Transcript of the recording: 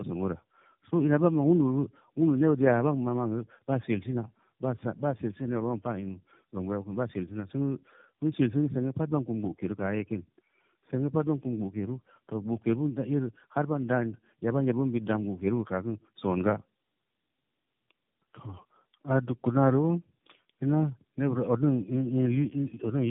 sin uleura, soo ina ban ma’n ulundu reu geu, wundu nebbid yaaya ban ina ma’n geu baa sel sin aba sel sina ban pan ina zong bira bub a sel sina singu bin selsin geu seng geu bad ban kum gboke rug aa aa ye kin, seng geu pad ban kunu gboke nu, too, gboke yere hal ban dan yabi neu yebbid bid dan gbokeru uleureu kaa kin, songa, too aa dug keu naa roo, nebena ina in ningn in nyeunbeya, neu reu kaa kin, songa, too aa dug keu naa roo, nebara ina